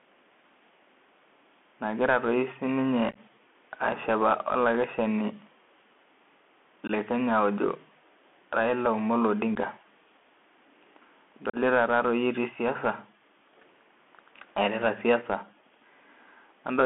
nagira aakesha oraila odinga adolita taadoi etiu siaasa